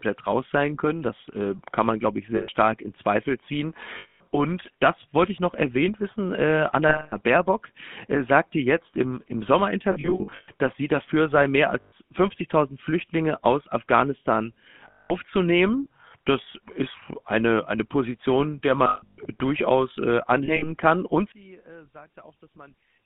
komplett raus sein können? Das äh, kann man, glaube ich, sehr stark in Zweifel ziehen. Und das wollte ich noch erwähnt wissen. Äh, Annalena Baerbock äh, sagte jetzt im, im Sommerinterview, dass sie dafür sei, mehr als 50.000 Flüchtlinge aus Afghanistan aufzunehmen das ist eine, eine Position, der man durchaus äh, anhängen kann. Und sie äh, sagte auch, dass man